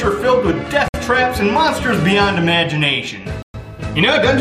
filled with death traps and monsters beyond imagination. You know Dungeon